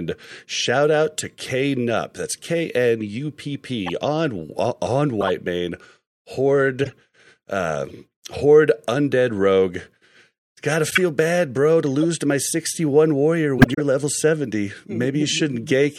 shout out to K Nup. That's K N U P P on on White Mane Horde um, Horde Undead Rogue. Gotta feel bad, bro, to lose to my 61 warrior when you're level 70. Maybe you shouldn't gank